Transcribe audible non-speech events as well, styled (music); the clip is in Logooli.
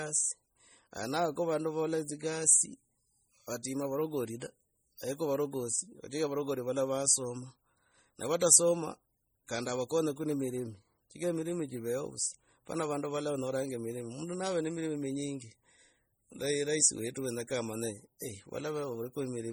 gasi aha naaka vandu ualala dzigasi ati varogori da. Aheko varogosi, tigraa varogori. valala vasoma na watasoma kandi avakonyeke ne mirimi chigira mirimi chivoho vudza pana vandu valala vanyorangu mirimi. Mundu nava nemirimi minyingi ro rais wetu kenyakaa amanye (hesitation) valala vavurako mirimi